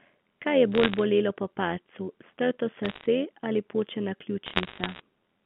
Kaj je bolj bolelo po padcu, strto srce ali počena ključnica?